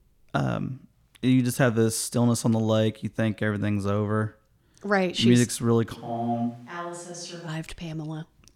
Um, you just have this stillness on the lake. You think everything's over. Right. She's, Music's really calm. Alice has survived Pamela.